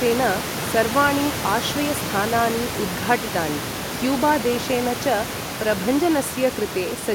सर्वाणि आश्रयस्थानानि उद्घाटितानि, क्यूबा देशेन च प्रभञ्जनस्य कृते